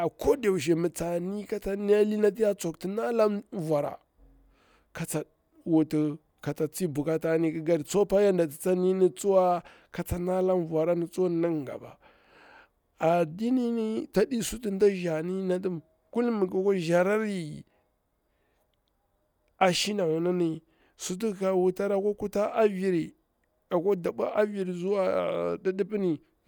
koda yushe yana ƙiɗa abir mi tsani, ka ta ni nafi ya nala vora, ka tsa wuti ka ta tsi bukata ni ki kari, tsopa yor da ti tsa nali ni tsuwa katsa nala vora ka tsa tsibukata nikikari nan gaba. A adini tsa ɗi suti nɗa zani wa, mi ga kwa nzarari ashina ngini sutu ga wutari akwa kuta aviri na ngini akwa ɗabwa aviri ka didipim